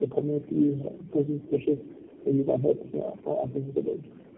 the committee had posed questions that he might have for fail found uncomfortable